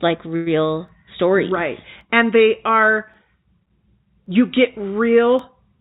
like real stories. Right. And they are you get real